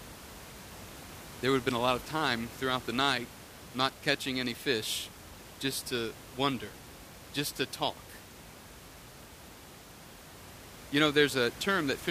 There would have been a lot of time throughout the night not catching any fish just to wonder, just to talk. You know, there's a term that